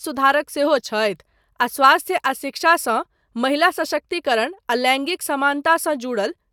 सुधारक सेहो छथि आ स्वास्थ्य आ शिक्षा सँ महिला सशक्तिकरण आ लैंगिक समानता सँ जुड़ल